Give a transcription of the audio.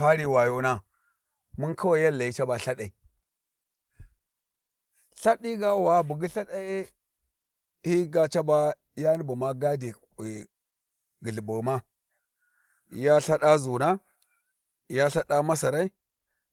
pari wayona, mun kawai yan ghi layi caba lthadai, lthadi ga wa bugyi lthadai hyi ga caba yani buma gadi kwi ghulhughuma, ya lthaɗa zuna, ya lthaɗa masarai,